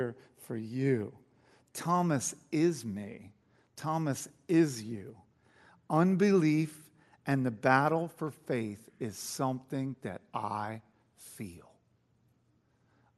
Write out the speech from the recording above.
for you. Thomas is me. Thomas is you. Unbelief and the battle for faith is something that I feel.